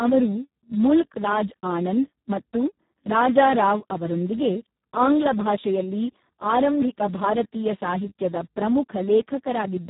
ಅವರು ಮುಲ್ಕ್ ರಾಜ್ ಆನಂದ್ ಮತ್ತು ರಾಜಾರಾವ್ ಅವರೊಂದಿಗೆ ಆಂಗ್ಲ ಭಾಷೆಯಲ್ಲಿ ಆರಂಭಿಕ ಭಾರತೀಯ ಸಾಹಿತ್ಯದ ಪ್ರಮುಖ ಲೇಖಕರಾಗಿದ್ದರು.